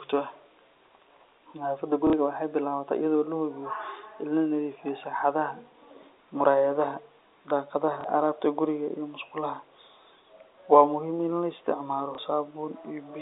joogto ah. Nadaafadda guriga waxay bilaabataa iyadoo la hubiyo in la nadiifiyo sagxadaha, muraayadaha, daaqadaha, alaabta guriga, iyo musqulaha. Waa muhiim in la isticmaalo saabuun iyo